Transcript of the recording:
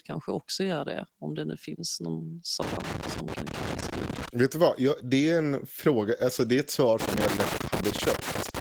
kanske också gör det, om det nu finns någon sådan som kan kallas Gud. Vet du vad, jag, det är en fråga, alltså det är ett svar som jag lätt hade köpt.